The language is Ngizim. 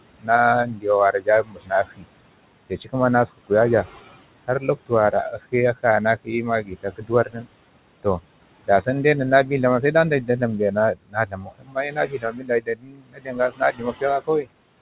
nandiwa ja mbasu na akshi ja ci kəma na mbasa ja har lakwtu wara akshi ye ayanakshi magita kə duwarr nin toh da sən in nən na bee wara a dlaman nin se da dlam bee mi wara na dlamau mman nin na bi dlama bi nin na denga na di mafiya ga kawai i